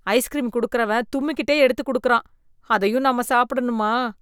Ice cream குடுக்கிறவன் தும்மிகிட்டே எடுத்து குடுக்குறான் அதையும் நம்ம சாப்பிடனுமா.